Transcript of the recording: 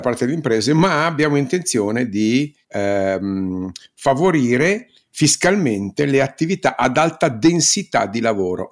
parte delle imprese, ma abbiamo intenzione di ehm, favorire fiscalmente le attività ad alta densità di lavoro.